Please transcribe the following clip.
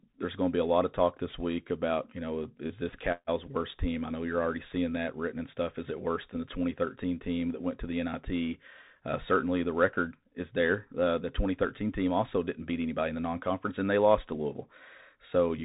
there's going to be a lot of talk this week about, you know, is this Cal's worst team? I know you're already seeing that written and stuff. Is it worse than the 2013 team that went to the NIT? Uh, certainly the record is there. Uh, the 2013 team also didn't beat anybody in the non conference and they lost to Louisville. So you